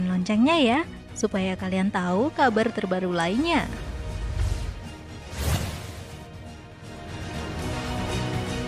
loncengnya ya, supaya kalian tahu kabar terbaru lainnya.